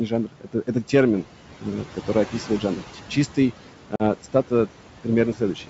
жанр, это, этот термин, э, который описывает жанр. Чистый, э, цитата примерно следующее.